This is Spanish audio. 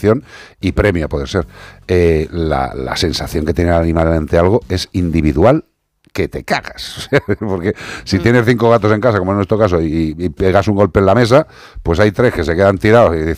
y premio, puede ser. Eh, la, sensación que tiene el animal ante algo es individual que te cagas. Porque si mm. tienes cinco gatos en casa, como en nuestro caso, y, pegas un golpe en la mesa, pues hay tres que se quedan tirados y